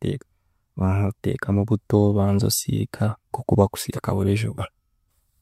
oteekamu buto obanza osiika nk’okubakusiika buriijo